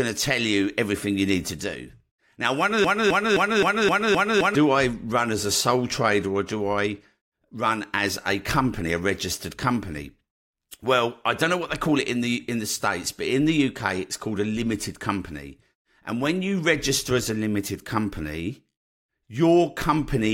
going to tell you everything you need to do. Now, one of the do I run as a sole trader or do I run as a company, a registered company? Well, I don't know what they call it in the in the states, but in the UK it's called a limited company. And when you register as a limited company, your company